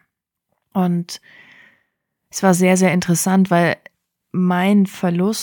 Und es war sehr, sehr interessant, weil mein Verlust